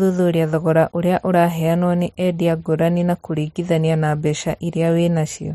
gũthuthuria thogora ũrĩa ũraheanwo nĩ endia ngũrani na kũringithania na mbeca iria wĩ na cio.